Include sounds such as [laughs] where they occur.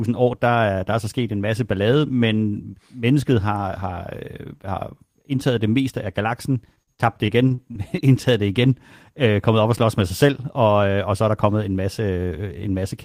år, der er, der er så sket en masse ballade, men mennesket har, har, øh, har indtaget det meste af galaksen, tabt det igen, [laughs] indtaget det igen, øh, kommet op og slås med sig selv, og, øh, og så er der kommet en masse, øh, en masse